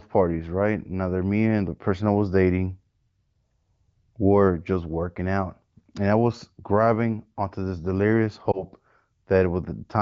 parties, right? Neither me and the person I was dating were just working out. And I was grabbing onto this delirious hope that with the